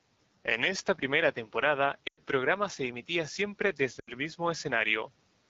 En esta primera temporada programa se emitía siempre desde mismo escenario.